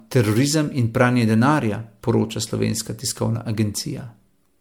terorizem in pranje denarja, poroča Slovenska tiskovna agencija.